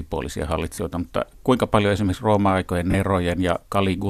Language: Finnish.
mielipuolisia hallitsijoita, mutta kuinka paljon esimerkiksi Rooma-aikojen Nerojen ja Kaligulien